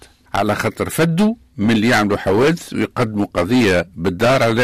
على خاطر فدوا من اللي يعملوا حوادث ويقدموا قضيه بالدار على